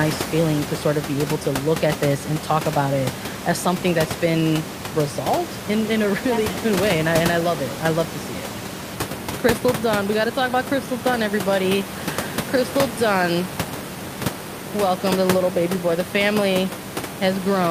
nice feeling to sort of be able to look at this and talk about it as something that's been resolved in in a really good way and i and i love it i love to see it Crystal Dunn. We got to talk about Crystal Dunn, everybody. Crystal Dunn welcomed a little baby boy. The family has grown